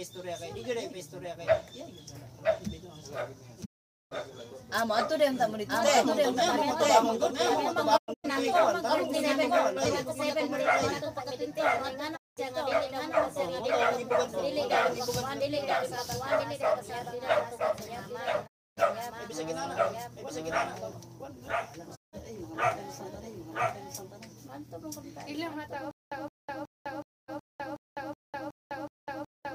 Siya Di ko na ipa-istorya kay, iya, yung sala. Ibito ang sala. Ah, mo adto dem ta mo dito te. Mo mo to bangon gud kay. Atong humagtarong din ako. Tarong gud seven din ako pagka 20 ko aton ta mi dito. Nya nga naman siya nga dili daw mo kon sa oh, dili. Mo tarong sila. Dili daw ipakuan, dili daw pasaba nga na sa iya, dili daw tugan sa mama nga iya. Eh bisag kinana mm. kon. Alam sila ay eh, mga natay sa tanan. Ilang na taon,